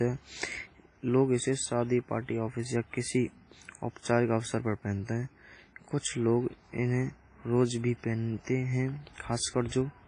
हैं। लोग इसकी शादी, पार्टी, ऑफिस या किसी उपचार का अवसर पर पहनते हैं। कुछ लोग रोज भी पहनते हैं। खासकर जो